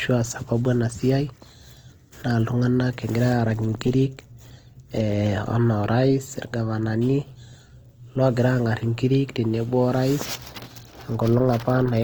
aasababu ena siai, naa iltunganak egirae aaraki nkirik ee anaa orais ilgavanani, loogira aang'ar inkiri tenebo orais, enkolong' apa nayewuo